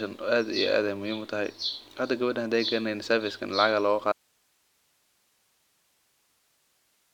aad iyo aad ayeey ufican tahay lacag ayaa looga qaadan